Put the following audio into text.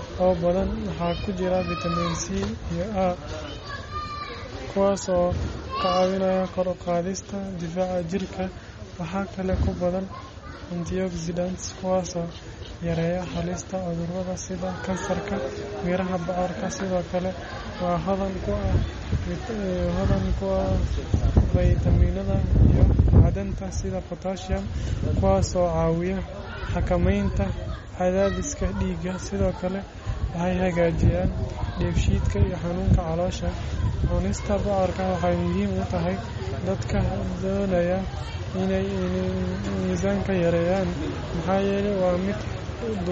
oo badan. Waxaa ku jira fiitamiin C iyo A, kuwaas oo ka caawiya kor u qaadista difaaca jirka. Waxa kale oo ku badan antioxidants kuwaas oo yareeya halista cudurrada sida kansarka. Miraha bocorka sidoo kale waa hodan ku ah faytamiinada iyo macdanta sida potassium, kuwaas oo caawiya xakamaynta cadaadiska dhiigga. Sidoo kale waxay hagaajiyaan dheefshiidka iyo xanuunka caloosha. Cunista bocorka waxay muhiim u tahay dadka doonaya iney miisaanka yareeyaan maxaa yeelay waa mid